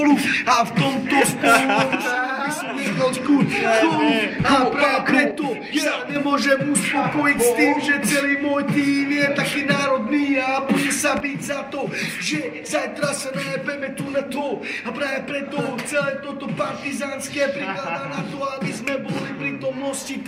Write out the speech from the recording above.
a v tomto spolu by som nechal kúť a práve preto sa nemôžem uspokojiť s tým, že celý môj tým je taký národný a bude sa byť za to, že zajtra sa najebeme tu na to a práve preto celé toto partizánske prikladá na to, aby sme boli pri tomnosti